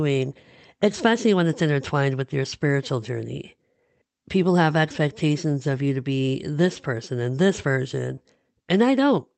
doing, especially when it's intertwined with your spiritual journey. People have expectations of you to be this person and this version, and I don't.